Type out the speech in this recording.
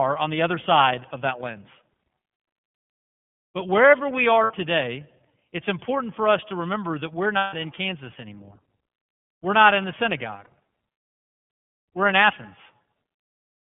are on the other side of that lens. But wherever we are today, it's important for us to remember that we're not in Kansas anymore. We're not in the synagogue. We're in Athens.